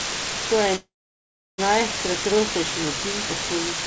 To je najpreprostejši način odklonitve.